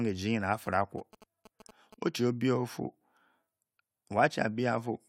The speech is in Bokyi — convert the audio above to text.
ejii afere a ku o shii obevofu